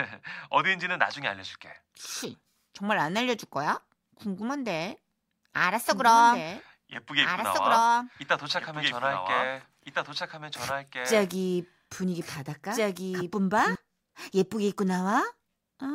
어디인지는 나중에 알려줄게. 치, 정말 안 알려줄 거야? 궁금한데. 알았어 그럼. 예쁘게 입고 나와. 이따 도착하면 전화할게. 갑자기 분위기 바닷가? 가뿐바? 예쁘게 입고 나와?